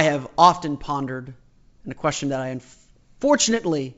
have often pondered and a question that I unfortunately